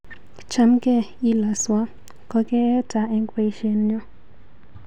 Chamgee, ilaswa, kokeeta eng baishenyu